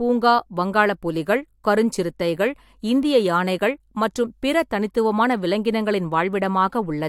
பூங்கா வங்காளப் புலிகள், கருஞ்சிறுத்தைகள், இந்திய யானைகள் மற்றும் பிற தனித்துவமான விலங்கினங்களின் வாழ்விடமாக உள்ளது.